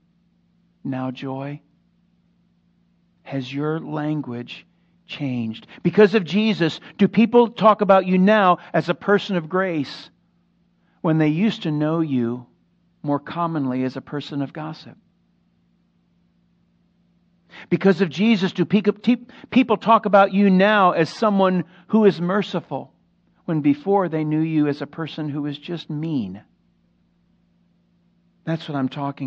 now joy. Has your language changed? Because of Jesus, do people talk about you now as a person of grace when they used to know you more commonly as a person of gossip? Because of Jesus, do people talk about you now as someone who is merciful when before they knew you as a person who was just mean. That's what I'm talking